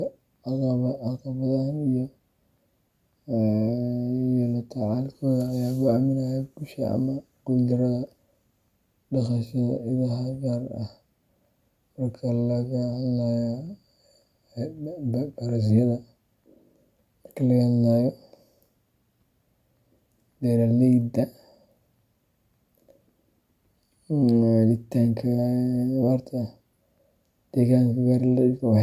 caqabadahan iyo la tacaalkooda ayaa go’aaminaya guusha ama guuldarrada dhaqashada idaha, gaar ahaan marka laga hadlayo beeraleyda yar yar ee ku tiirsan xoolaha si ay u daboolaan baahiyahooda maalinlaha ah. Mid ka mid ah caqabadaha ugu weyn waa helitaanka daaq ku filan, gaar ahaan xilliyada abaarta. Degaanka qaar, idaha waxay la